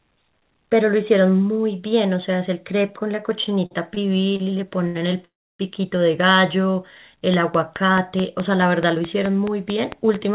pero lo hicieron muy bien, o sea, es el crepe con la cochinita pibil y le ponen el piquito de gallo, el aguacate, o sea, la verdad lo hicieron muy bien. Últimamente siempre